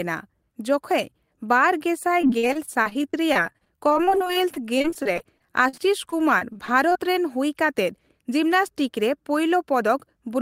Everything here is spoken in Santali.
ᱡᱚᱠᱷᱮᱡᱽ ᱵᱟᱨ ᱜᱮᱥᱟᱭ ᱜᱮᱞ ᱥᱟᱹᱦᱤᱛ ᱨᱮᱭᱟᱜ ᱠᱚᱢᱚᱱᱳᱭᱮᱞᱛᱷ ᱜᱮᱢᱥ ᱨᱮ, ᱟᱥᱤᱥ ᱠᱩᱢᱟᱨ ᱵᱷᱟᱨᱚᱛ ᱨᱮᱱ ᱦᱩᱭ ᱠᱟᱛᱮᱫ ᱡᱤᱢᱱᱟᱥᱴᱠ ᱨᱮ ᱯᱳᱭᱞᱳ ᱯᱚᱫᱚᱠ